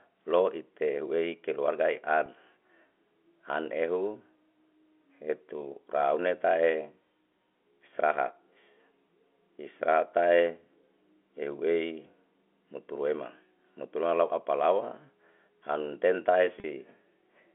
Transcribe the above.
lou ite hu'ei keluarga e an, an ehu etu raune ta'e saha isra tae ehu ei muturuema mutula lau apalawa an ten tae si